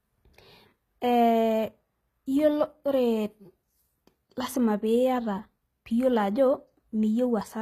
ee iyiolo, ore lasima pee iyata. pee iyiolo ajo niyieu asara,